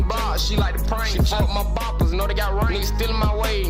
block, she like the prank. She fuck my boppers, know they got rank. Niggas in my way,